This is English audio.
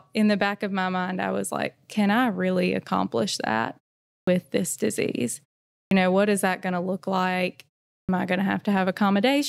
in the back of my mind, I was like, can I really accomplish that with this disease? You know, what is that going to look like? Am I going to have to have accommodations